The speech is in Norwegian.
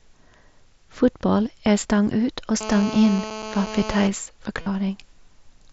Fotball er stang ut og stang inn, var Fetais forklaring.